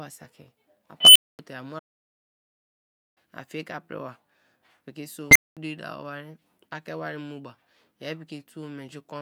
ba saki a te a mu a fie ka-priba, piki so diri dawo wari, a ka wari